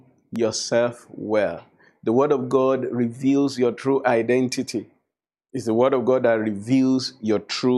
yourself well. The Word of God reveals your true identity. It's the Word of God that reveals your true